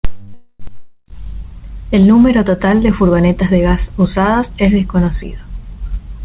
El número total de furgonetas de gas usadas es desconocido.